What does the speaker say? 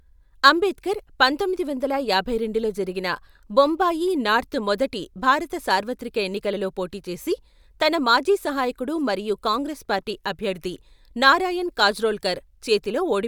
అంబేద్కర్ పంతొమ్మిది వందల యాభై రెండులో జరిగిన, బొంబాయి నార్త్ మొదటి భారత సార్వత్రిక ఎన్నికలలో పోటీ చేసి, తన మాజీ సహాయకుడు మరియు కాంగ్రెస్ పార్టీ అభ్యర్థి నారాయణ్ కాజ్రోల్కర్ చేతిలో